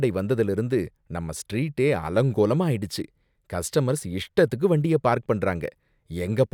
கடை வந்ததில இருந்து நம்ம ஸ்ட்ரீட்டே அலங்கோலமா ஆயிடுச்சு, கஸ்டமர்ஸ் இஷ்டத்துக்கு வண்டிய பார்க் பண்றாங்க, எங்க